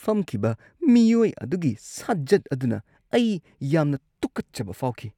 ꯐꯝꯈꯤꯕ ꯃꯤꯑꯣꯏ ꯑꯗꯨꯒꯤ ꯁꯥꯖꯠ ꯑꯗꯨꯅ ꯑꯩ ꯌꯥꯝꯅ ꯇꯨꯀꯠꯆꯕ ꯐꯥꯎꯈꯤ꯫